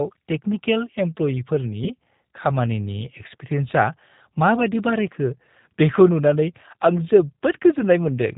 Technical एमप्ल'यिफोरनि खामानिनि एक्सपिरियेन्सआ माबायदि बारायखो, बेखौ नुनानै आं जोबोद गोजोन्नाय मोनदों।